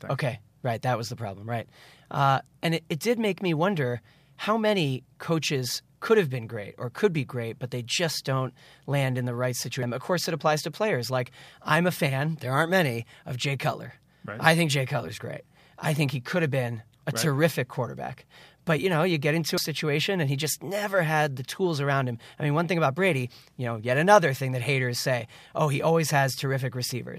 Okay. Right. That was the problem. Right. Uh, and it, it did make me wonder how many coaches could have been great or could be great, but they just don't land in the right situation them. Of course, it applies to players. Like, I'm a fan, there aren't many, of Jay Cutler. Right. I think Jay Cutler's great. I think he could have been a right. terrific quarterback. But, you know, you get into situation and he just never had the tools around him. I mean, one thing about Brady, you know, yet another thing that haters say, oh, he always has terrific receivers.